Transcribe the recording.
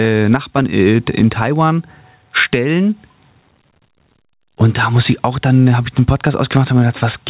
äh, Nachbarn äh, in Taiwan stellen und da muss ich auch dann, habe ich den Podcast ausgemacht und mir gedacht, was